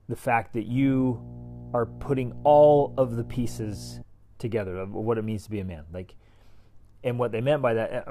the fact that you are putting all of the pieces together of what it means to be a man. Like, and what they meant by that, I